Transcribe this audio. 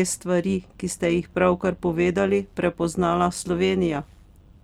stvari, ki ste jih pravkar povedali, prepoznala Slovenija?